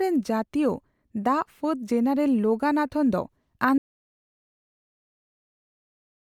ᱨᱮᱱ ᱡᱟᱹᱛᱤᱭᱟ ᱫᱟᱜ ᱯᱷᱟᱹᱫ ᱡᱮᱱᱟᱨᱮᱞ ᱞᱳᱜᱟᱱᱟᱛᱷᱚᱱ ᱫᱚ ᱥᱟᱥᱚᱱ